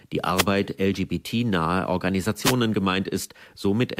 die Arbeit LGBT-nahe Organisationen gemeint ist, somit